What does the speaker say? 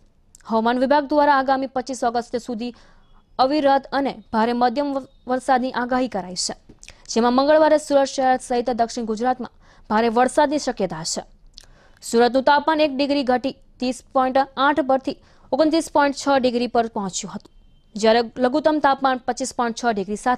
હવામાન વિભાગ દ્વારા આગામી પચીસ ઓગસ્ટ સુધી અવિરત અને ભારે મધ્યમ વરસાદની આગાહી કરાઈ છે જેમાં મંગળવારે સુરત શહેર સહિત દક્ષિણ ગુજરાતમાં ભારે વરસાદની શક્યતા છે સુરતનું તાપમાન એક ડિગ્રી ઘટી ત્રીસ પોઈન્ટ આઠ પરથી ઓગણત્રીસ પોઈન્ટ છ ડિગ્રી પર પહોંચ્યું હતું જ્યારે લઘુત્તમ તાપમાન પચીસ પોઈન્ટ છ ડિગ્રી